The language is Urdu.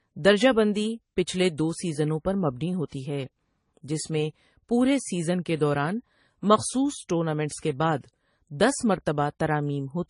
درجہ بندی پچھلے دو سیزنوں پر مبنی ہوتی ہے، جس میں پورے سیزن کے دوران مخصوص ٹورنامنٹس کے بعد دس مرتبہ ترامیم ہوتی